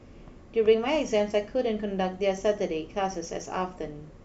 during my exams I couldn't conduct their Saturday classes as often